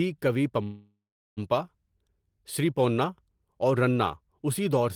کَوی پمپا، سری پونّا اور رنّا اسی دور